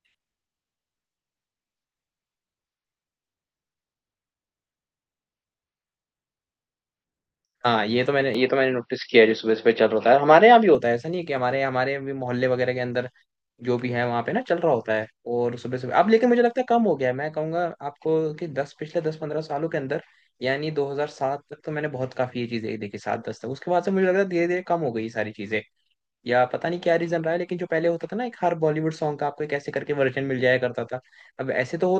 हाँ ये तो मैंने ये तो मैंने नोटिस किया है जो सुबह सुबह चल रहा था हमारे यहाँ भी होता है ऐसा नहीं है कि हमारे हमारे भी मोहल्ले वगैरह के अंदर जो भी है वहां पे ना चल रहा होता है और सुबह सुबह अब लेकिन मुझे लगता है कम हो गया है मैं कहूंगा आपको कि दस पिछले दस पंद्रह सालों के अंदर यानी 2007 तक तो मैंने बहुत काफी ये चीजें देखी सात दस तक उसके बाद से मुझे लग रहा है धीरे धीरे कम हो गई ये सारी चीजें या पता नहीं क्या रीजन रहा है लेकिन जो पहले होता था ना एक हर बॉलीवुड सॉन्ग का आपको एक ऐसे करके वर्जन मिल जाया करता था अब ऐसे तो